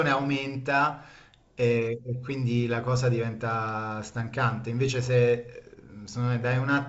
aumenta e, e quindi la cosa diventa stancante. Invece se eh, secondo me, dai un